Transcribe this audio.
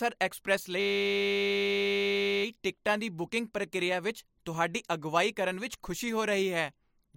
'ਅੰਮ੍ਰਿਤਸਰਐਕਸਪ੍ਰੈੱਸ' ਲਈ ਟਿਕਟਾਂ ਦੀ ਬੁਕਿੰਗ ਪ੍ਰਕਿਰਿਆ ਵਿੱਚ ਤੁਹਾਡੀ ਅਗਵਾਈ ਕਰਨ ਵਿੱਚ ਖੁਸ਼ੀ ਹੋ ਰਹੀ ਹੈ